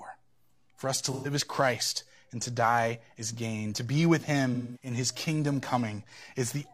For us to as Christ and to die is gain. To be with him in his kingdom coming is the